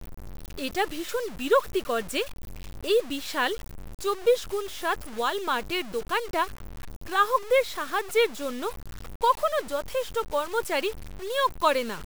এটা ভীষণ বিরক্তিকর যে, এই বিশাল চব্বিশ গুণ সাত ওয়ালমার্টের দোকানটা গ্রাহকদের সাহায্যের জন্য কখনো যথেষ্ট কর্মচারী নিয়োগ করে না।